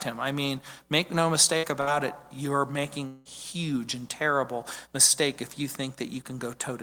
him? I mean, make no mistake about it, you're making huge and terrible mistake if you think that you can go toe to